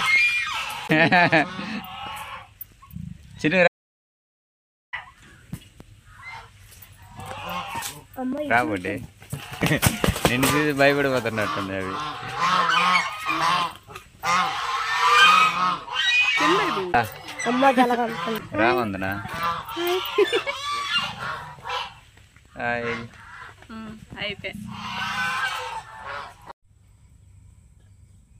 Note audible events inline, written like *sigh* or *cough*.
*laughs* చిన్న రాబోడే *laughs* నిన్ను చూసి భయపడిపోతున్నట్టుంది అవి *laughs* రావందనా అయిపోయి